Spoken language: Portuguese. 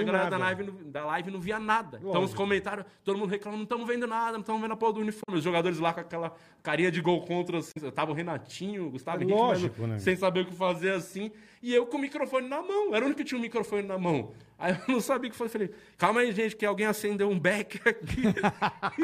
a galera da live, não, da live não via nada. Lógico. Então os comentários, todo mundo reclamando, não estamos vendo nada, não estamos vendo a porra do uniforme. Os jogadores lá com aquela carinha de gol contra, sem, tava o Renatinho, o Gustavo Henrique, né? sem saber o que fazer assim. E eu com o microfone na mão, era o único que tinha o um microfone na mão. Aí eu não sabia o que fazer. Falei, calma aí, gente, que alguém acendeu um beck aqui.